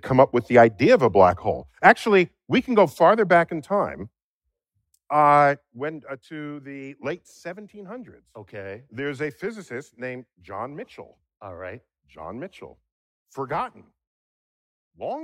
come up with the idea of a black hole. Actually, we can go farther back in time. Uh, when uh, to the late 1700s. Okay. There's a physicist named John Michell. All right. John Michell, forgotten, long